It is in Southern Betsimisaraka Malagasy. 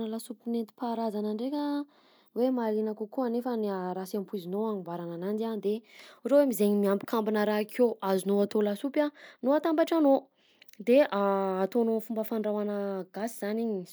lasopy nentim-paharazana ndraika hoe mahaliana kokoa nefany raha sy ampoizinao agnamboarana ananjy a de ohatra hoe am'zaigny miambokambonà raha akeo azonao atao lasopy a no atambatranao, de ataonao am'fomba fandrahoana gasy zany igny, sy